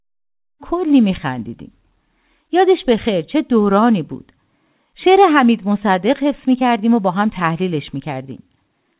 بعدش هم کلی میخندیدیم یادش به خیر چه دورانی بود شعر حمید مصدق حفظ میکردیم و با هم تحلیلش میکردیم